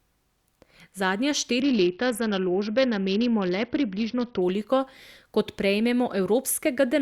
Zadnja štiri leta za naložbe namenimo le približno toliko, kot prejmemo evropskega